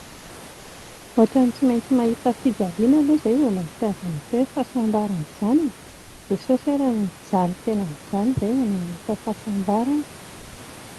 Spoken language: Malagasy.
Ohatran'ny tsy maintsy mahita fijaliana aloha izay vao mahita an'izany hatao hoe fahasambarana izany e, Jesosy ary nijaly tena nijaly izay vao nahita fahasambarana